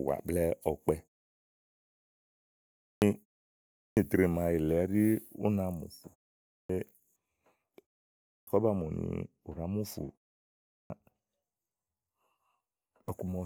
ùwà blɛ̀ɛ ɔkpɛ, ényèdre màaɖu ele ɛɖí úna mù ùfù. kele kɔ̀ ba mù ni ù ɖàá mu ùfùù, ɔku ma ɔwɔ